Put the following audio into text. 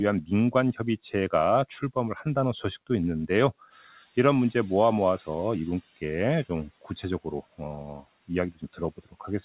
위한 민관 협의체가 출범을 한다는 소식도 있는데요. 이런 문제 모아 모아서 이분께 좀 구체적으로 어, 이야기를 좀 들어보도록